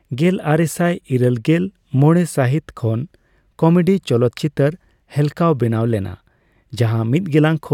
ᱜᱮᱞᱟᱨᱮᱥᱟᱭᱤᱨᱟᱹᱞᱜᱮᱞ ᱢᱚᱲᱮ ᱥᱟᱹᱦᱤᱛ ᱠᱷᱚᱱ ᱠᱚᱢᱮᱰᱤ ᱪᱚᱞᱚᱴᱪᱤᱛᱟᱹᱨ ᱦᱮᱞᱠᱟᱣ ᱵᱮᱱᱟᱣ ᱞᱮᱱᱟ, ᱡᱟᱦᱟᱸ ᱢᱤᱫ ᱜᱮᱞᱟᱝ